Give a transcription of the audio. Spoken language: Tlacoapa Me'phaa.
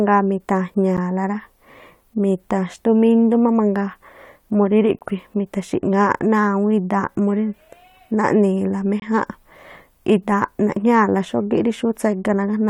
mangaa mitha̱jña̱a̱la rá, mitha̱xtúmíndú má mangaa murí ríꞌkhui̱ mithaxi̱ꞌŋááꞌ náa̱ awúún idaaꞌ, murí naꞌni̱i̱la méjánꞌ idaaꞌ najñaa̱la xógíꞌ rí xú tsega nagájna̱a̱la